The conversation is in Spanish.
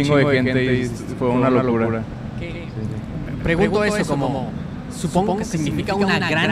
chingo de gente y fue una locura. ¿Qué? Pregunto eso como supongo que significa una gran